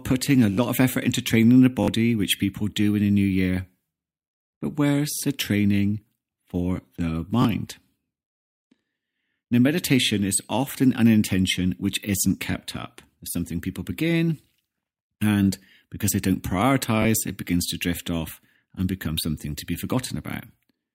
putting a lot of effort into training the body, which people do in a new year. But where's the training for the mind? Now, meditation is often an intention which isn't kept up. It's something people begin, and because they don't prioritize, it begins to drift off and become something to be forgotten about.